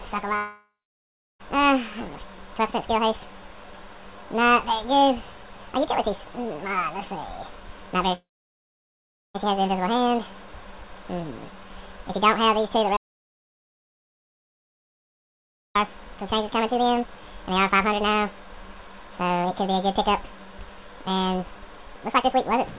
suck Sokolov. Uh, 12% skill haste. Not very good. Our utilities. Mm, ah, let's see. Not very she has the invisible hand. Hmm. If you don't have these two, the rail are some changes coming to them. And they are 500 now. So it could be a good pickup. And looks like this week wasn't